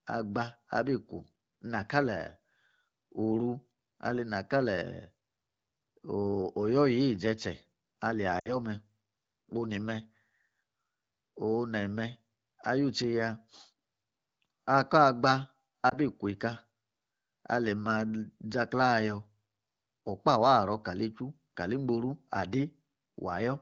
agba abi kuu. ina kali oru. ali na ka lee'o’ oyoo yei ze'tse ale yi ayoor me’ onu ni me’ oon ne me’ ayu teinya a'kaa gba abii kwei ka. a. li malizaklei oor ayoor. awoor kpa wa waa'ro kalei etchu. kalingboru asei. wa yoor.